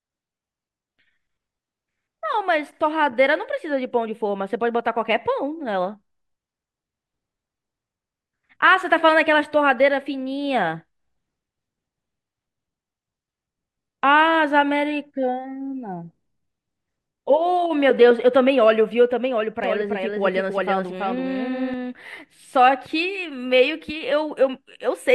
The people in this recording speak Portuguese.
Não, mas torradeira não precisa de pão de forma. Você pode botar qualquer pão nela. Ah, você tá falando daquelas torradeiras fininhas. Ah, as americanas. Oh, meu Deus, eu também olho, viu? Eu também olho pra elas e fico olhando assim, falando, hum. Só que meio que eu, eu, eu sei